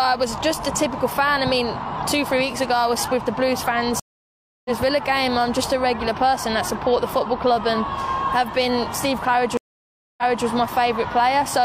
I was just a typical fan. I mean, two, three weeks ago, I was with the Blues fans Blues Villa game. I'm just a regular person that support the football club and have been. Steve Claridge was my favourite player, so